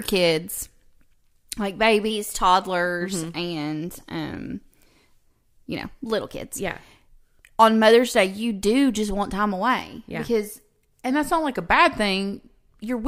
kids, like babies, toddlers, mm-hmm. and um, you know, little kids. Yeah. On Mother's Day, you do just want time away. Yeah. Because, and that's not like a bad thing. You're